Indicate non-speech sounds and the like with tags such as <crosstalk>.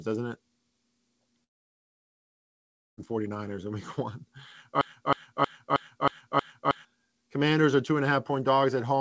doesn't it? and 49ers in week <laughs> one. All Commanders are two and a half point dogs at